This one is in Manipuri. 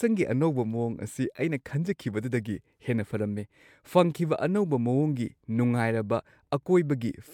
ꯑꯅꯧꯕ ꯃꯑꯣꯡ ꯑꯁꯤ ꯑꯩꯅ ꯈꯟꯖꯈꯤꯕꯗꯨꯗꯒꯤ ꯍꯦꯟꯅ ꯐꯔꯝꯃꯦ; ꯐꯪꯈꯤꯕ ꯑꯅꯧꯕ ꯃꯑꯣꯡꯒꯤ ꯅꯨꯡꯉꯥꯏꯔꯕ ꯑꯀꯣꯏꯕꯒꯤ